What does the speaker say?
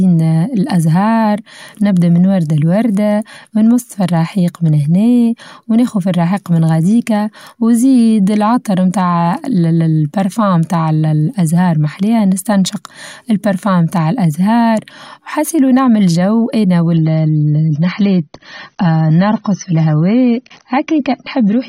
بين الأزهار نبدأ من وردة لوردة ونمص في الرحيق من هنا وناخذ في الرحيق من غاديكا وزيد العطر بتاع ال-البرفان بتاع الأزهار ما حليها نستنشق البرفان تاع الأزهار حسيل نعمل چو أنا والنحلات نرقص في الهواء هكاكا نحب روحي